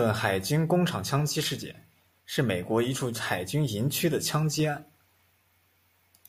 顿海军工厂枪击事件是美国一处海军营区的枪击案。